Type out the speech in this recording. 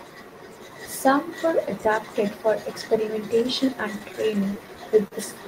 Some were adapted for experimentation and training with the "Snake"